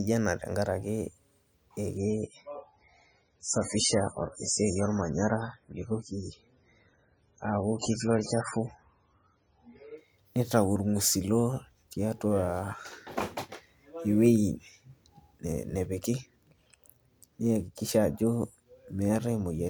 ijio ena tenkaraki ekisafisha ormanyara pee mitoki aaku ketii olchafu nitayu irng'usilo tiatua ewuei nepiki niakikisha ajo meetai